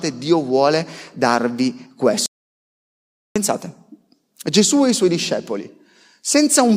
Dio vuole darvi questo. Pensate, Gesù e i suoi discepoli, senza un